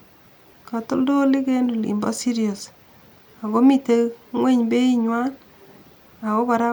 katoltolik en olimpo [siriol ago miten ng'weny [beinywan ago kora